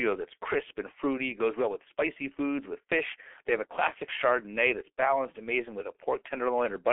that's crisp and fruity, goes well with spicy foods, with fish. They have a classic Chardonnay that's balanced, amazing with a pork tenderloin or butter